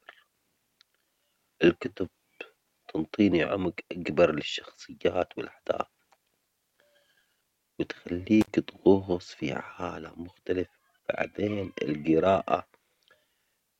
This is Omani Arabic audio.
أم مشاهدة فيلم